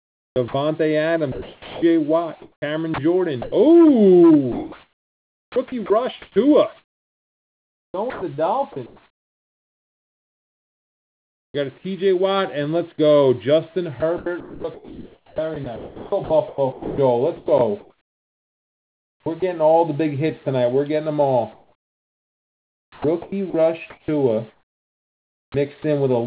Davante Adams, TJ Watt, Cameron Jordan. Oh, rookie rush Tua going to the Dolphins. You got a TJ Watt, and let's go. Justin Herbert, rookie. Very nice. Let's go, Buffalo, for Joel. Let's go. We're getting all the big hits tonight. We're getting them all. Rookie Rush Tua mixed in with a